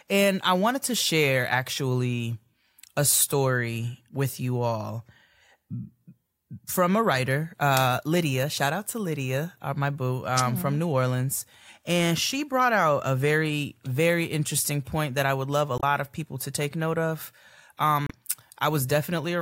and I wanted to share actually a story with you all from a writer, uh, Lydia. Shout out to Lydia, uh, my boo, um, from New Orleans. And she brought out a very, very interesting point that I would love a lot of people to take note of. Um, I was definitely